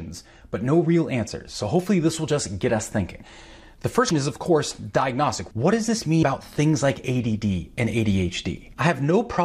but no real answers. So hopefully this will just get us thinking. The first is, of course, diagnostic. What does this mean about things like ADD and ADHD? I have no problem